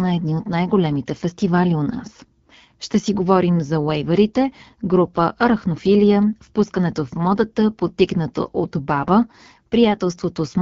на едни от най-големите фестивали у нас. Ще си говорим за уейверите, група Арахнофилия, впускането в модата, потикнато от баба, приятелството с